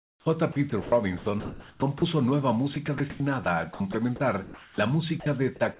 J. Peter Robinson compuso nueva música destinada a complementar la música de